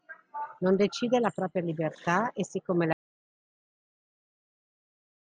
Non decide la propria libertà e siccome la